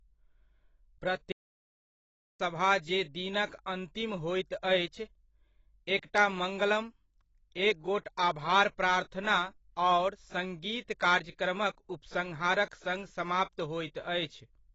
प्रत्येक सङ्गीतसभा जे दिनक अन्तिम होइत अछि, एकटा मङ्गलम, एक गोट आभार प्रार्थना आओर सङ्गीत कार्यक्रमक उपसंहारक सङ्ग समाप्त होइत अछि।